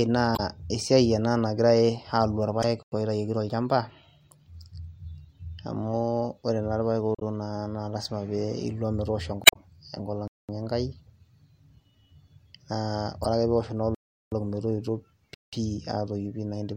naa esiai ena nagirae alua irpaek loitayioki tolchamba amu ore naa irpaek naa lasima pee ilua metoosho , enkolong enkai , naa ore ake peosh ina olong metoito pi , atoi pi metaa indipa